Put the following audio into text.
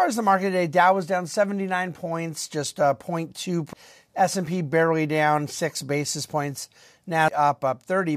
as the market today, Dow was down 79 points, just uh, 0.2%. S&P barely down 6 basis points. NASDAQ up, up 30